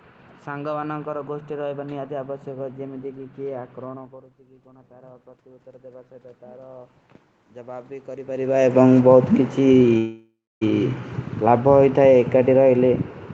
ସାଂଗାଵାନାଂଗ କର ଗୁଷ୍ଠୀ ରହେ ବାଈ ନିଯାଦେ ଆପକା ସ୍ଵାଗତ ଜମଯଦେ କୀ କୀ ଆକରଣା। ପରୁଛୀ କୀ କୁଣା ପ୍ଯାରା ପରତୀ ଉତର ଦେବା ସେଧା ତର ଜବାବୀ କରୀ ବାରୀ ବାଈ ଏବଂଗ ବହୁତ କୀଛୀ ଲାବବା ହୈ। ଥାଈ ଏକାଟୀ ରହେଲେ